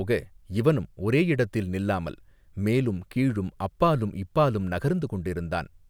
போக இவனும் ஒரே இடத்தில் நில்லாமல் மேலும் கீழும் அப்பாலும் இப்பாலும் நகர்ந்து கொண்டிருந்தான்.